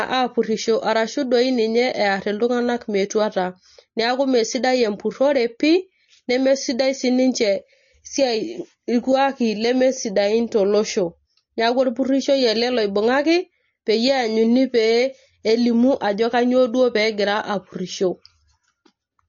apurisho arashu doi ninye ear iltunganak metuata . niaku mmee sidai empurore pi nemesidai siniche siati irkwaki leme sidain tolosho . niaku orpurishoi ele loibungaki peyie eanyuni pee elimu ajo kanyioo duo pegira apurisho.